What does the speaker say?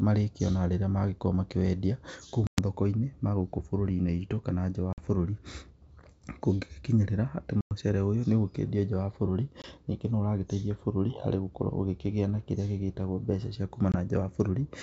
marĩkĩonaga rĩrĩa magĩkorwo makĩwendia kũu mathoko-inĩ magũkũ bũrũri-inĩ witũ kana nja wa bũrũri, kũngĩ gĩkinyĩrĩra atĩ mũcere ũyũ nĩ ũgũkĩendio nja wa bũrũri ningĩ nĩ ũragĩteithia bũrũri harĩ gũgĩkorwo na kĩrĩa gĩgĩtagwo mbeca cia kuma na nja wa bũrũri